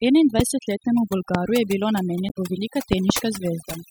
Enaindvajsetletnemu Bolgaru je bilo namenjeno, bo velika teniška zvezda.